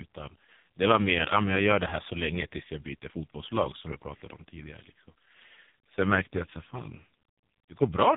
Utan det var mer, ja, men jag gör det här så länge tills jag byter fotbollslag som jag pratade om tidigare. Liksom. Sen märkte jag att så fan, det går bra